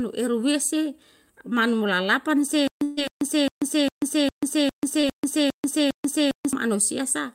helu wetihelu, weti weti weti helu, lawakana